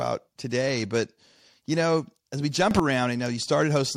about today. But, you know, as we jump around, I know you started hosting